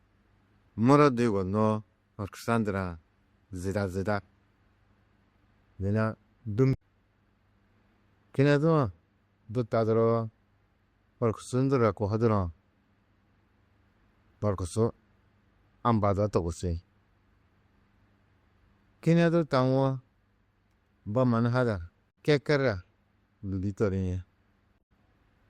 01:24muro du yugonnoo, horkusa ndurã zida, zida, yina dûmndundú. Kinedu-ã du taduroo, horkusu ndur a kohudurã, horkusu ambado togusi. Kinedu tawo mbo mannu hadar: keker a lûli toriĩ »